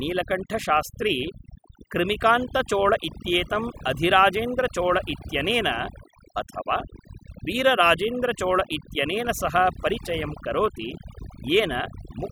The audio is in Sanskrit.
नीलकण्ठशास्त्री कृमिकान्तचोळ इत्येतम् अधिराजेन्द्रचोळ इत्यनेन, अथवा वीरराजेन्द्रचोळ इत्यनेन सह परिचयं करोति, येन